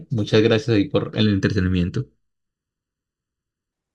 Muchas gracias ahí por el entretenimiento.